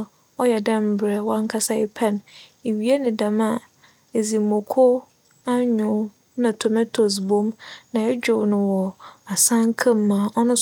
ͻyɛ dɛ mbrɛ wankasa epɛ no. Iwie no dɛm a, edze muoko, anwew na tomatoes bͻ mu na edwow no wͻ asanka mu ma ͻno